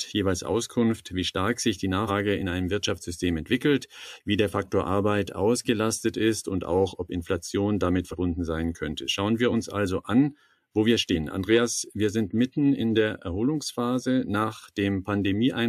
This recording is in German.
jeweils Auskunft, wie stark sich die Nachfrage in einem Wirtschaftssystem entwickelt, wie der Faktor Arbeit ausgelastet ist und auch, ob Inflation damit verbunden sein könnte. Schauen wir uns also an, wo wir stehen. Andreas, wir sind mitten in der Erholungsphase nach dem Pandemieeinbruch.